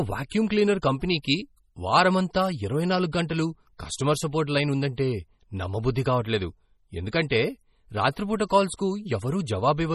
Vacuum cleaner కంపెనీకి వారమంతా, ఇరవై నాలుగ్గంటలూ కస్టమర్ సపోర్ట్ లైన్ ఉందంటే నమ్మబుద్ధి కావట్లేదు ఎందుకంటే రాత్రిపూట కాల్స్కు ఎవరూ జవాబు ఇవ్వరు.